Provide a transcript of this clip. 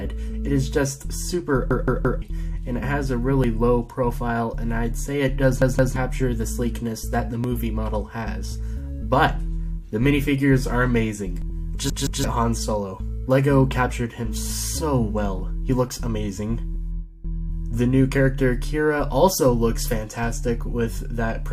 It is just super ugly and it has a really low profile, and I'd say it does not capture the sleekness that the movie model has. But the minifigures are amazing. Just look at Han Solo. Lego captured him so well. He looks amazing. The new character Qi'ra also looks fantastic with that